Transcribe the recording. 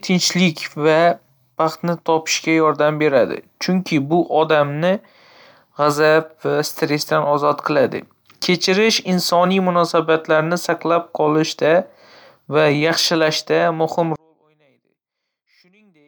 tinchlik va baxtni topishga yordam beradi, chunki bu odamni g'azab va stressdan ozod qiladi. Kechirish insoniy munosabatlarni saqlab qolishda va yaxshilashda muhim ro'l o'ynaydi. Shuningdek,